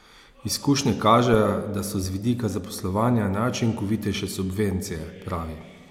Izkušnje kažejo, da so z vidika zaposlovanja najučinkovitejše subvencije, pravi.